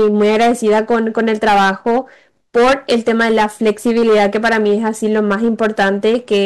muy agradecida con, con el trabajo por el tema de la flexibilidad, que para mí es así lo más importante que